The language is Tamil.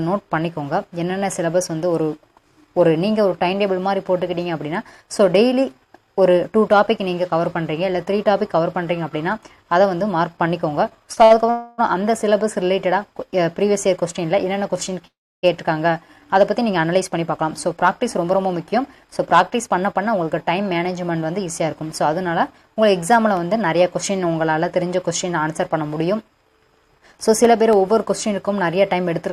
நோட் பண்ணிக்கோங்க என்னென்ன சிலபஸ் வந்து ஒரு ஒரு நீங்கள் ஒரு டைம் டேபிள் மாதிரி போட்டுக்கிட்டீங்க அப்படின்னா ஸோ டெய்லி ஒரு டூ டாபிக் நீங்கள் கவர் பண்ணுறீங்க இல்லை த்ரீ டாபிக் கவர் பண்ணுறீங்க அப்படின்னா அதை வந்து மார்க் பண்ணிக்கோங்க ஸோ அதுக்கப்புறம் அந்த சிலபஸ் ரிலேட்டடாக ப்ரீவியஸ் இயர் கொஸ்டினில் என்னென்ன கொஸ்டின் கேட்டிருக்காங்க அதை பற்றி நீங்கள் அனலைஸ் பண்ணி பார்க்கலாம் ஸோ ப்ராக்டிஸ் ரொம்ப ரொம்ப முக்கியம் ஸோ ப்ராக்டிஸ் பண்ண பண்ண உங்களுக்கு டைம் மேனேஜ்மெண்ட் வந்து ஈஸியாக இருக்கும் ஸோ அதனால உங்கள் எக்ஸாமில் வந்து நிறைய கொஸ்டின் உங்களால் தெரிஞ்ச கொஸ்டின் ஆன்சர் பண்ண முடியும் ஸோ சில பேர் ஒவ்வொரு கொஸ்டினுக்கும் நிறைய டைம்